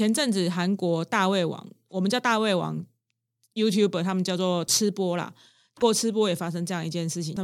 前阵子韩国大胃王，我们叫大胃王，YouTube 他们叫做吃播啦，播吃播也发生这样一件事情，他